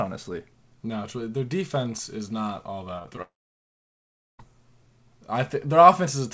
honestly. No, it's really, their defense is not all that. Their I th- their offense is a